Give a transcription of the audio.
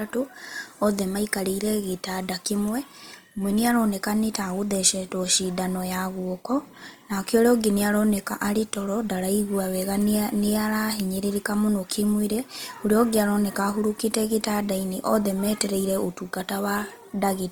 atatũ othe maikarĩire gĩtanda kĩmwe. Ũmwe nĩ aroneka nĩ ta egũthecetwo cindano ya guoko. Nake ũrĩa ũngĩ nĩ aroneka arĩ toro ndaraigua wega nĩ arahinyĩrĩrĩka mũno kĩmwĩrĩ, ũrĩa ũngĩ aroneka ahurũkĩte gĩtanda-inĩ. Othe metereire ũtungata wa ndagĩtarĩ